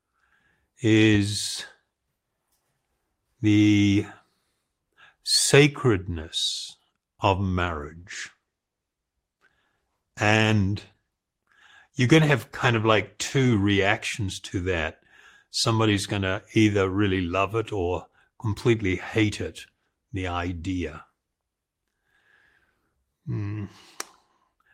is the sacredness of marriage. And you're going to have kind of like two reactions to that somebody's going to either really love it or completely hate it, the idea. Mm.